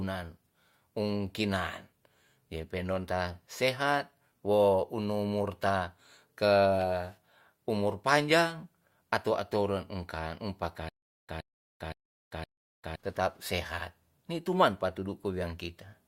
um kinan yepe non ta sehat wo u numur ta ke umur panjang atu aturen enkan um pakanen tetap sehat ni tu man patudu wo wean kita